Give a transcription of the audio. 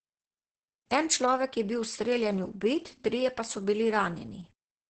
En človek je bil v streljanju ubit, trije pa so bili ranjeni.